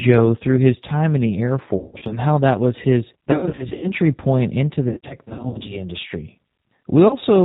Joe through his time in the Air Force and how that was his that was his entry point into the technology industry. We also